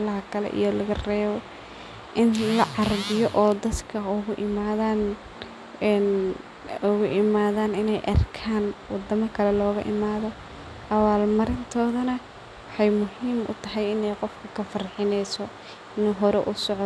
bahalaha kale lagarewo in lacarbiyo oo daadka oga imadhan inay arkan wadama kale looga imadho awaal marintodhana waxay muhiim u tahay inay qofka kafarhinayeso inay hore usocdo